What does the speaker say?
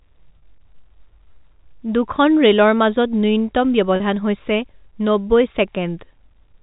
দুখন ৰে'লৰ মাজৰ ন্যূনতম ব্যৱধান হৈছে নব্বৈ ছেকেণ্ড।